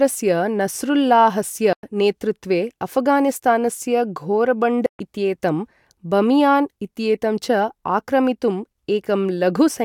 पुत्रस्य नस्रुल्लाहस्य नेतृत्वे अफ़गानिस्तानस्य घोरबण्ड् इत्येतं, बमियान् इत्येतं च आक्रमितुम् एकं लघु